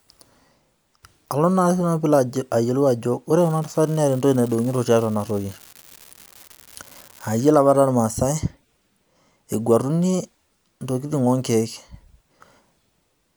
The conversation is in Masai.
alo sii nanu piilo ayiolou ajo ore kuna tasati Neeta entoki naidogito tiatua ena toki aa yiolo apa tormaasai egwatuni intokin ookiek